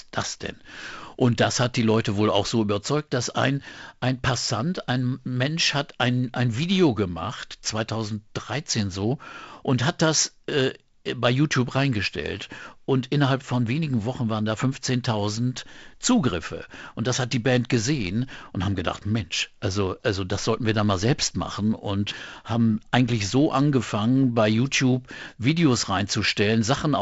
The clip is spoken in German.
das denn? Und das hat die Leute wohl auch so überzeugt, dass ein, ein Passant, ein Mensch hat ein, ein Video gemacht, 2013 so, und hat das äh, bei YouTube reingestellt. Und innerhalb von wenigen Wochen waren da 15.000 Zugriffe. Und das hat die Band gesehen und haben gedacht, Mensch, also, also das sollten wir da mal selbst machen. Und haben eigentlich so angefangen, bei YouTube Videos reinzustellen, Sachen